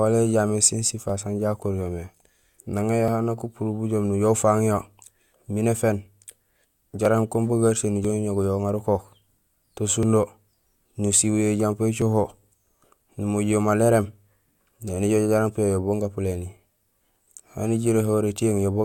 wala éjaméén sin sifaas hanja akuryo mé Nang éyaha nak upurul bujoom nujoow ufaaŋ yo miin éféén jaraam kun bugarsee nujoow uñaguyo uŋaar ukook to sindo, nuséén yo éjampo écoho, numojul yo maal éréém, néni joow jaraam piyo yo bugapuléni, hani jiréhoré tiyééŋ yo bu